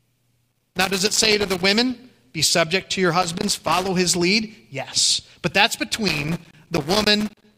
Now, does it say to the women, be subject to your husbands, follow his lead? Yes. But that's between the woman